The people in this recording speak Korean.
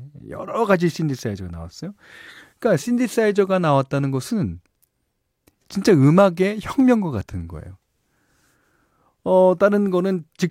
여러 가지 신디사이저가 나왔어요. 그러니까 신디사이저가 나왔다는 것은 진짜 음악의 혁명과 같은 거예요. 어, 다른 거는